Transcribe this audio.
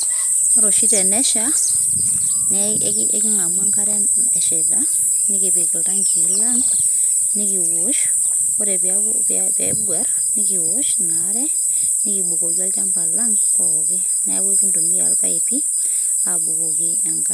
ore oshi tenesha ,na ekingamu enkare eshaita, nikipik iltanki lang, nikiosh ore peyie nguar ,nikiosh ina are nikibokiki olchamba lang pooki niaku ikintumia ilpaipi, abukoki enkare